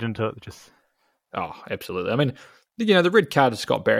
into it. Just oh, absolutely. I mean, you know, the red card to Scott Barrett.